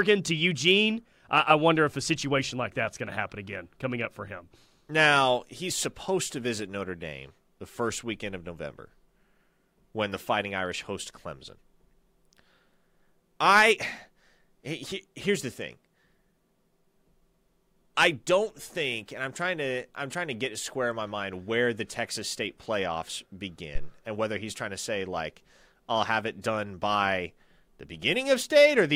to Eugene – I, I wonder if a situation like that's going to happen again coming up for him. Now, he's supposed to visit Notre Dame the first weekend of November when the Fighting Irish host Clemson. I he, here's the thing. I don't think, and I'm trying to I'm trying to get it square in my mind where the Texas State playoffs begin, and whether he's trying to say like I'll have it done by the beginning of state or the